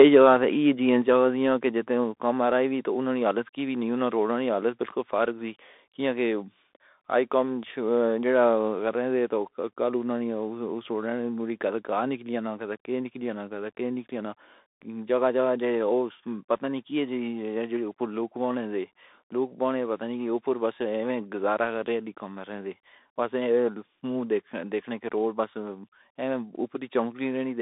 کئی تھاں تے تاں ایہو حال اے کہ کم آرائی وی نہیں ہوندی۔ روڈاں دی حالت بالکل سُنی پئی اے کیوں کہ جیہڑے کم ہونے سن، اوہ گھراں وچ ہی رہ گئے نیں۔ کل اُنہاں سڑکاں تے موڑ آ گئے، کتھے کتھے نکل گئے۔ اِتھے دے لوک وی بھونڈے نیں، پتہ نئیں کیویں گزارا کر رہے نیں۔ کم تاں کر رہے نیں پر روڈاں تے اوپری چمک ہی رہ گئی اے،